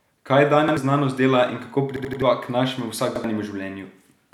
Kaj danes znanost dela in kako prispeva k našemu vsakdanjemu življenju?